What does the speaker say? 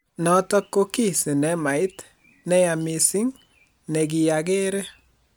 notok ko kiy sinemait ne yaa mising' ne kiyagere